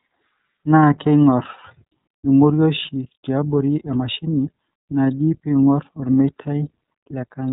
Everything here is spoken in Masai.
na kingorr imorioshi tiabori emashini naaji pingorr olmeitai lecanser.